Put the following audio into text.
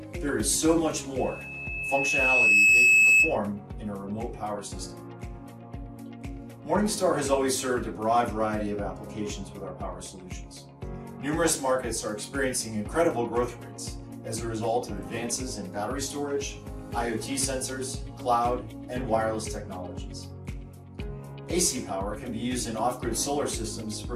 there is so much more functionality they can perform in a remote power system. Morningstar has always served a broad variety of applications with our power solutions. Numerous markets are experiencing incredible growth rates as a result of advances in battery storage, IoT sensors, cloud, and wireless technologies. AC power can be used in off-grid solar systems to